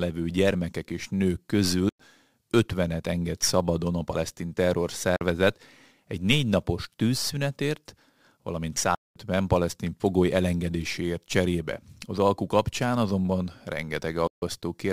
levő gyermekek és nők közül 50-et engedt szabadon a palesztin terror szervezet egy négy napos tűzszünetért, valamint 150 palesztin fogoly elengedéséért cserébe. Az alku kapcsán azonban rengeteg aggasztó